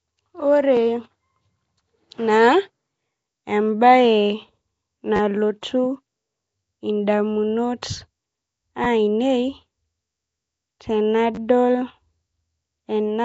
Ore naa embaye nalotu indamunot ainei tenadol ena